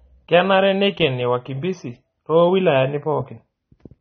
Kenare neikeni wakimbisi too wilayani pooki